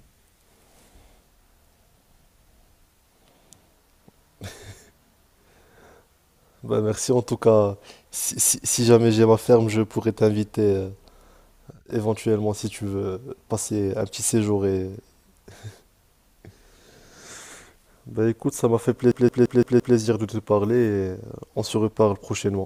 Ben merci en tout cas. Si, si- si jamais j'ai ma ferme, je pourrais t'inviter euh, éventuellement si tu veux euh, passer un petit séjour. Et... ben écoute, ça m'a fait plaisir de te parler et euh, on se reparle prochainement.